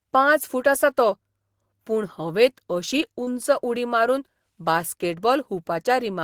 पांच फूट आसा तो. पूण हवेंत अशी उंच उडी मारून बास्केटबॉल हुपाच्या